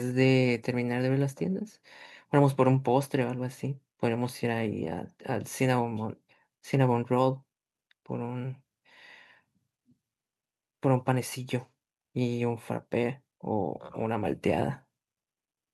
de terminar de ver las tiendas, fuéramos por un postre o algo así. Podríamos ir ahí a- al Cinnamon, Cinnamon Roll por un... por un panecillo y un frappé o Ah, una malteada.